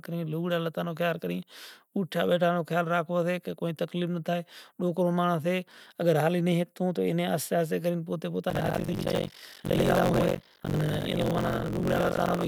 جگ تو دئاپور جگ ماں پسے وڑی مہاتما جن ویچار کرے وڑے ایئوںقائدا قانون باندھیو، قائدا قانون ای